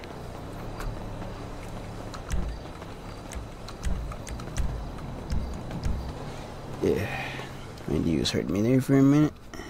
Yeah, my news hurt me there for a minute.